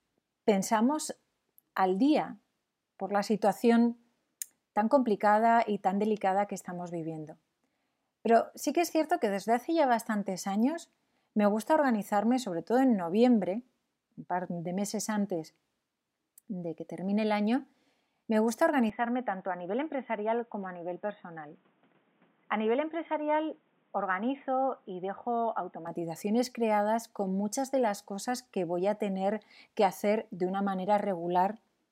pensamos al día por la situación tan complicada y tan delicada que estamos viviendo. Pero sí que es cierto que desde hace ya bastantes años me gusta organizarme, sobre todo en noviembre, un par de meses antes de que termine el año, me gusta organizarme tanto a nivel empresarial como a nivel personal. A nivel empresarial organizo y dejo automatizaciones creadas con muchas de las cosas que voy a tener que hacer de una manera regular